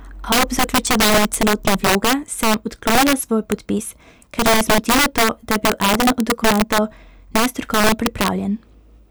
A ob zaključevanju celotne vloge sem odklonila svoj podpis, ker me je zmotilo to, da je bil eden od dokumentov nestrokovno pripravljen.